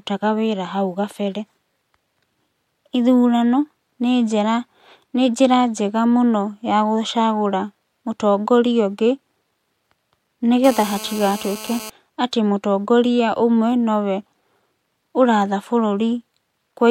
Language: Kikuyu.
wĩra hau gabere. Ithurano nĩ njera, nĩ njĩra njega mũno ya gũcagũra mũtongoria ũngĩ, nĩgetha hatigatuĩke atĩ mũtongoria ũmwe nowe ũratha bũrũri kwa